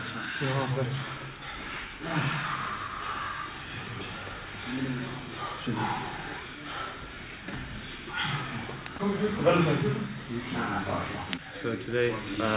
today, uh,